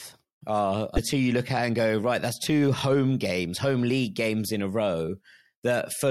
are, are two you look at and go right. That's two home games, home league games in a row that